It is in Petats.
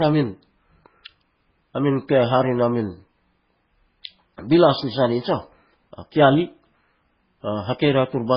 ru a min, a min ka hare na min, bilas ni sani jiah, a keali hakei ria taru